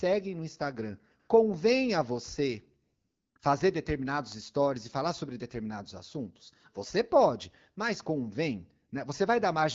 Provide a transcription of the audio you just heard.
seguem no Instagram, convém a você fazer determinados stories e falar sobre determinados assuntos? Você pode, mas convém né? Você vai dar margem